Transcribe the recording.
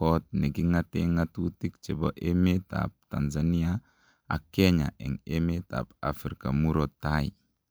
kot negi ngate ngatutik chebo emet ab Tanzania ak Kenya en met ab Africa muroot tai